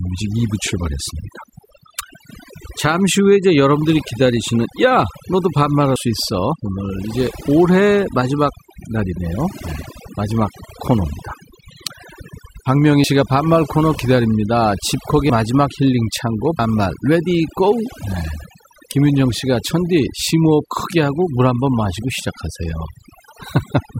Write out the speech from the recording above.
백뮤직 2부 출발했습니다. 잠시 후에 이제 여러분들이 기다리시는 야 너도 반말할 수 있어 오늘 이제 올해 마지막 날이네요. 네, 마지막 코너입니다. 박명희 씨가 반말 코너 기다립니다. 집콕의 마지막 힐링 창고 반말 레디 고. 네. 김윤정 씨가 천디 심호흡 크게 하고 물 한번 마시고 시작하세요.